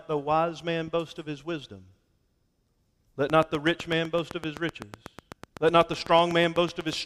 the wise man boast of his wisdom, let not the rich man boast of his riches, let not the strong man boast of his